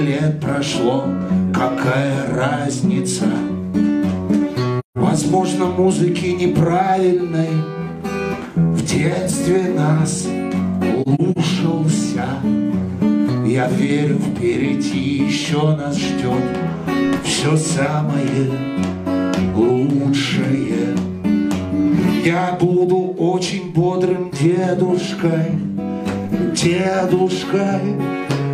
лет прошло, какая разница. Возможно, музыки неправильной В детстве нас лушился. Я верю, впереди еще нас ждет все самое лучшее. Я буду очень бодрым дедушкой, дедушкой,